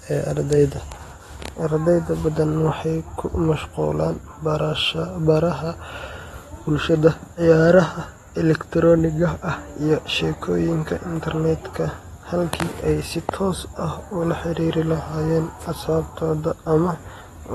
ee ardayda. Arday badan waxay ku mashquulaan baraha bulshada, ciyaaraha elektarooniga ah, iyo sheekooyinka internetka halkii ay si toos ah ula xiriiri lahaayeen asxaabtooda ama